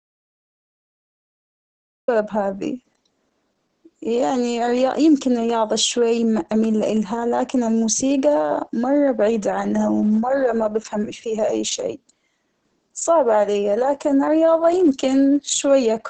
ولا بهذى ، يعنى يمكن الرياضة شوى أميل لإلها لكن الموسيقى مرة بعيدة عنها ، مرة ما بفهم فيها اى شى ، صعبة عليا لكن الرياضة يمكن شوية